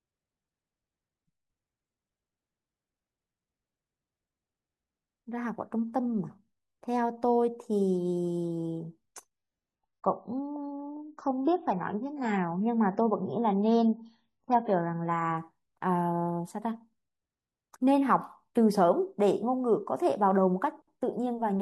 ra học ở trung tâm mà theo tôi thì cũng không biết phải nói như thế nào nhưng mà tôi vẫn nghĩ là nên theo kiểu rằng là ờ, sao ta nên học từ sớm để ngôn ngữ có thể vào đầu một cách tự nhiên và nhuần